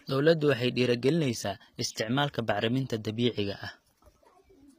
Dawladdu waxay dhiirigelinaysaa isticmaalka bacriminta dabiiciga ah.